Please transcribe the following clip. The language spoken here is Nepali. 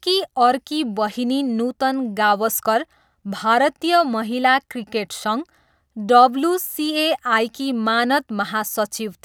अर्की बहिनी नुतन गावस्कर भारतीय महिला क्रिकेट सङ्घ, डब्ल्युसिएआईकी मानद महासचिव